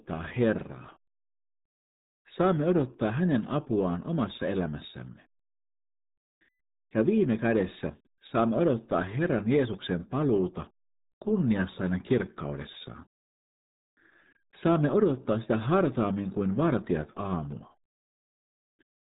Herraa. Saamme odottaa hänen apuaan omassa elämässämme. Ja viime kädessä saamme odottaa Herran Jeesuksen paluuta kunniassaan ja kirkkaudessaan. Saamme odottaa sitä hartaammin kuin vartijat aamua.